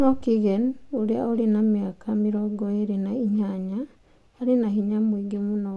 No Kigen, ũrĩa ũrĩ na mĩaka 28, arĩ na hinya mũingĩ mũno